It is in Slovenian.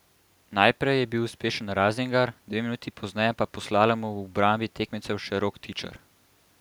Najprej je bil uspešen Razingar, dve minuti pozneje pa po slalomu v obrambi tekmecev še Rok Tičar.